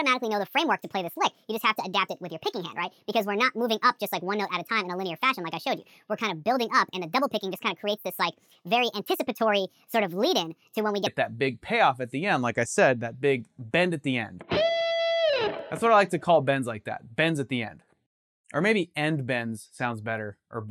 automatically know the framework to play this lick. You just have to adapt it with your picking hand, right? Because we're not moving up just like one note at a time in a linear fashion like I showed you. We're kind of building up and the double picking just kind of creates this like, very anticipatory sort of lead in to when we get that big payoff at the end. Like I said, that big bend at the end. That's what I like to call bends like that bends at the end. Or maybe end bends sounds better, or